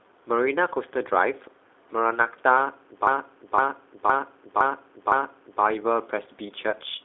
Marina Coastal Drive Maranatha Bible Presby Church